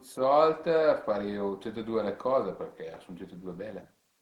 d'sold farìu tüte due le coze perché a sun tüte due bele